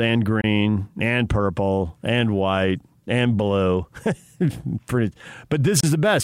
and green and purple and white and blue? but this is the best.